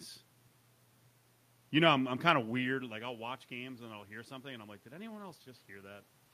You know, I'm, I'm kind of weird. Like I'll watch games and I'll hear something, and I'm like, did anyone else just hear that?